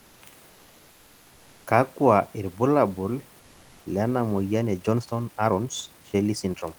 kakua irbulabol lena moyian e Johnston Aarons Schelley syndrome?